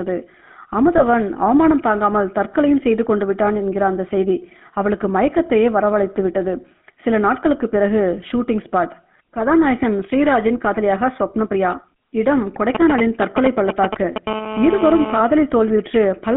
அமுதவன் அவமானம் தாங்காமல் தற்கொலையும் செய்து கொண்டு விட்டான் என்கிற அந்த செய்தி அவளுக்கு மயக்கத்தையே வரவழைத்து விட்டது சில நாட்களுக்கு பிறகு ஷூட்டிங் ஸ்பாட் கதாநாயகன் ஸ்ரீராஜின் காதலியாக ஸ்வப்னப்பிரியா இடம் கொடைக்கானலின் தற்கொலை பள்ளத்தாக்கு இருவரும் காதலில் தோல்வியுற்று